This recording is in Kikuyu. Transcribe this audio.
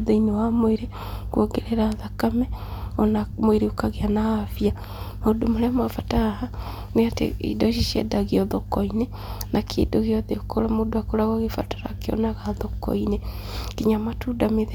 thĩinĩ wa mwĩrĩ kuongerera thakame, ona mwĩrĩ ũkagĩa na afya. Maũndũ marĩa ma bata haha, nĩ atĩ indo ici ciendagio thoko-inĩ, na kĩndũ gĩothe kĩrĩa mũndũ akoragwo agĩbatara akĩonaga thoko-inĩ, nginya matunda